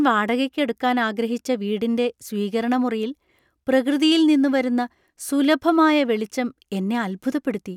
വാടകയ്ക്ക് എടുക്കാൻ ആഗ്രഹിച്ച വീടിന്‍റെ സ്വീകരണമുറിയിൽ പ്രകൃതിയിൽ നിന്നു വരുന്ന സുലഭമായ വെളിച്ചം എന്നെ അത്ഭുതപ്പെടുത്തി.